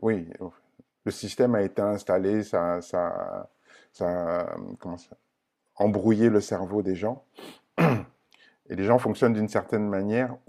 oui, le système a été installé, ça ça ça, mmh, comment ça? Embrouillé le cerveau des gens Et les gens fonctionnent d'une certaine manière